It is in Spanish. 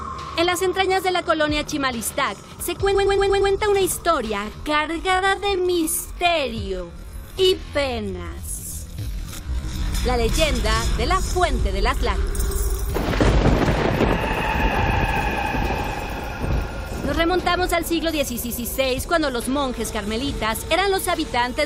En las entrañas de la colonia Chimalistac se cuenta una historia cargada de misterio y penas. La leyenda de la Fuente de las Lágrimas. Nos remontamos al siglo XVI cuando los monjes carmelitas eran los habitantes